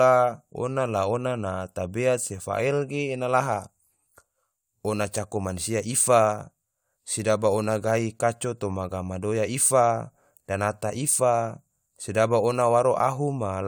ona la ona na tabeat se fael ge ena laha, ona cako mansia ifa, sedaba ona gahi kaco toma gam ma doya ifa, danata ifa, sedaba ona waro ahu ma